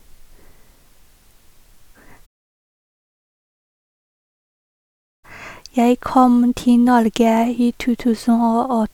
Jeg kom til Norge i to tusen og